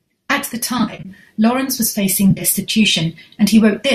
At the time Lawrence was facing destitution and he wrote